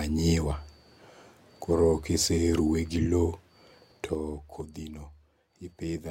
manyiwa. Koro kiseruwe gi low to kodhi no ipedho